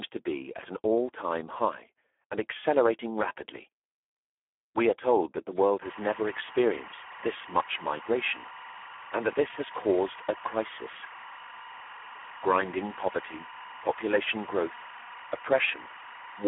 to be at an all time high and accelerating rapidly. We are told that the world has never experienced this much migration and that this has caused a crisis. Grinding poverty, population growth, oppression,